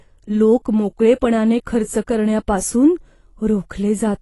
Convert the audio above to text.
लोक मोकळेपणाने खर्च करण्यापासून रोखले जात